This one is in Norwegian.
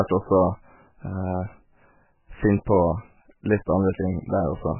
hvert også finne på litt andre ting der også.